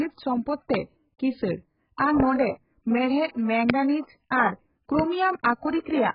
ᱥᱚᱢᱯᱚᱫᱽ ᱛᱮ ᱠᱤᱥᱟᱺᱲ ᱟᱨ ᱱᱚᱸᱰᱮ ᱢᱮᱬᱦᱮᱫ, ᱢᱮᱝᱜᱟᱱᱤᱡᱽ ᱟᱨ ᱠᱨᱳᱢᱤᱭᱟᱢ ᱟᱠᱚᱨᱤᱠ ᱨᱮᱭᱟᱜ